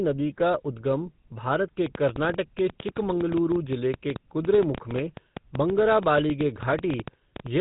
नदी का उद्गम भारत के कर्नाटक के चिक्कमगलुरु जिले के कुद्रेमुख में बंगराबालिगे घाटी,